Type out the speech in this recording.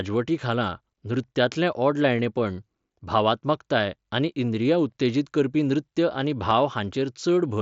राजवटीखाला, नृत्यांतलें ओडलायणेंपण, भावात्मकताय आनी इंद्रियां उत्तेजीत करपी नृत्य आनी भाव हांचेर चड